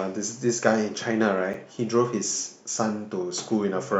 this this guy in China right he drove his son to school in a